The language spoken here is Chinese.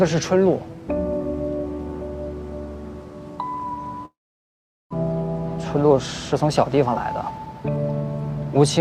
的是春露，春露是从小地方来的，无亲